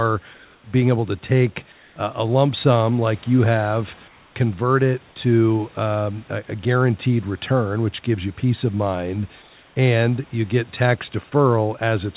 are being able to take uh, a lump sum like you have convert it to um, a, guaranteed return, which gives you peace of mind, and you get tax deferral as it's